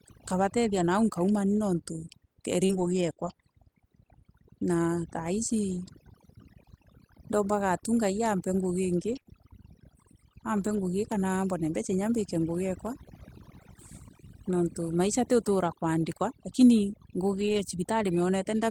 na au nkauma ni niuntu ire ngugi ikwa na thaiji ndombaga tu ngai ampe ngugi ingi kana ambone mbeca kinya ndugore ngugi ingi niuntu maisha ti utoora kuandikwa lakini ngugi e cibitari nkamiona